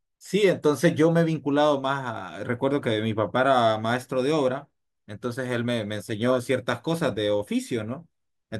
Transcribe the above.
sí, entonces yo me he vinculado más a, recuerdo que mi papá era maestro de obra, entonces él me, me enseñó ciertas cosas de oficio, ¿no?